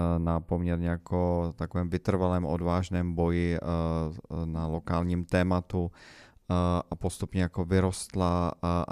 na poměrně jako takovém vytrvalém, odvážném boji na lokálním tématu a postupně jako vyrostla a, a